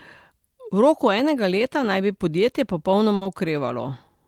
V roku enega leta naj bi podjetje popolnoma okrevalo.